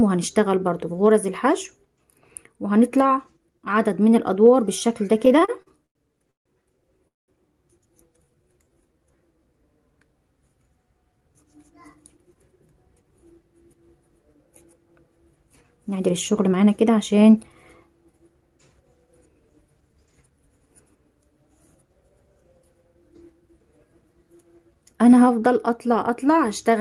وهنشتغل برضو بغرز الحشو وهنطلع عدد من الادوار بالشكل ده كده نعدل الشغل معانا كده عشان انا هفضل اطلع اطلع اشتغل